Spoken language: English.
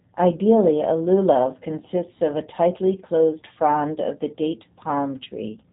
Ideally, a "lulav" consists of a tightly closed frond of the date palm tree.